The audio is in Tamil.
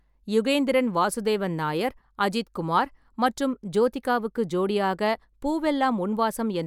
யுகேந்திரன் வாசுதேவன் நாயர் அஜித் குமார் மற்றும் ஜோதிகாவுக்கு ஜோடியாக பூவெல்லம் உன் வாசம்